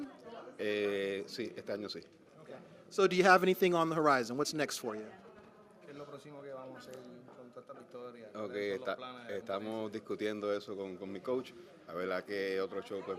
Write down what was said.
Eh, sí, este año sí. Okay. So do you have anything on the horizon? What's next for you? lo próximo que vamos a hacer con toda esta victoria? Ok, está, estamos discutiendo eso con, con, mi coach, a ver a qué otro show pues